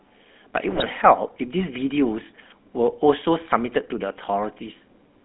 but it would help if these videos were also submitted to the authorities